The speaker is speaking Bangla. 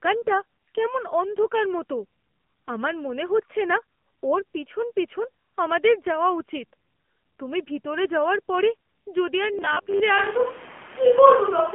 দোকানটা কেমন অন্ধকার মতো। আমার মনে হচ্ছে না ওর পিছন পিছন আমাদের যাওয়া উচিত। তুমি ভিতরে যাওয়ার পরে যদি আর না ফিরে আসো, কী করব তখন